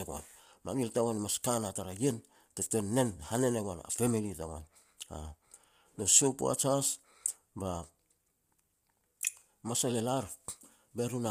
e goan, mangil tagoan e mas ka na tara ien te ten nen, te ten nen hanen e goan a family tagoan, aah. Nu sia u poaj has, ba masal e lar be ru na